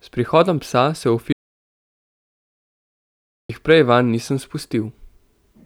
S prihodom psa se v jih prej vanj nisem spustil.